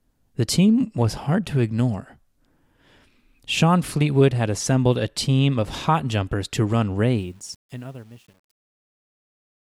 the team was hard to ignore. Sean Fleetwood had assembled a team of hot jumpers to run raids and other missions, hard to